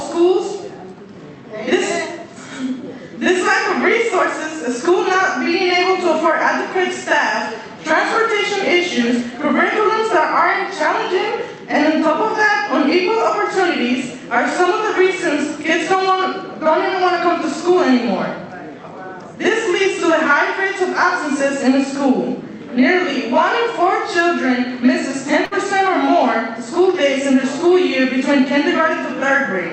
schools? This, this lack of resources, a school not being able to afford adequate staff, transportation issues, curriculums that aren't challenging, and on top of that, unequal opportunities are some of the reasons kids don't, want, don't even want to come to school anymore absences in the school. Nearly one in four children misses 10% or more school days in their school year between kindergarten to third grade.